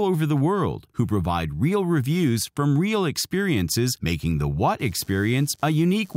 over the world who provide real reviews from real experiences, making the WOT experience a unique